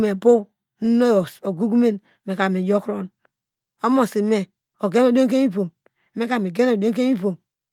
ebow nunu oyi ogogo me meka miyokron omosime ogen me diomke me vom meka nugen oyinu diom ken mivom